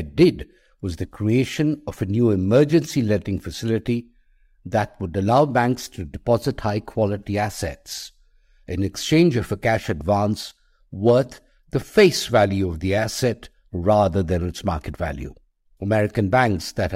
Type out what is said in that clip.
did was the creation of a new emergency lending facility that would allow banks to deposit high quality assets in exchange for a cash advance worth the face value of the asset rather than its market value. American banks that